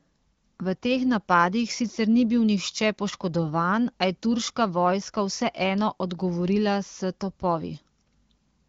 V teh napadih sicer ni bil nihče poškodovan, a je turška vojska vseeno odgovorila s topovi.